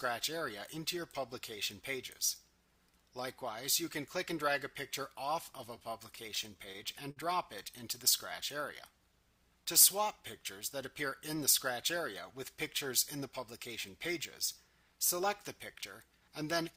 Scratch area into your publication pages. Likewise, you can click and drag a picture off of a publication page and drop it into the Scratch area. To swap pictures that appear in the Scratch area with pictures in the publication pages, select the picture and then